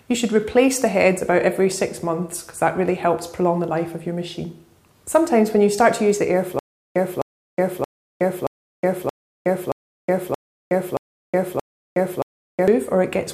You should replace the heads about every six months because that really helps prolong the life of your machine. Sometimes when you start to use the air floss, improve or it gets